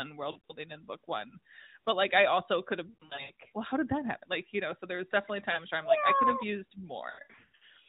world building in book one but like i also could have been like well how did that happen like you know so there was definitely times where i'm like yeah. i could have used more